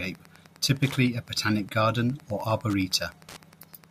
typically a botanic garden or arboreta.